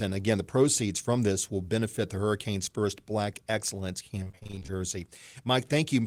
and again, the proceeds from this will benefit the Hurricanes' first Black Excellence campaign jersey. Mike, thank you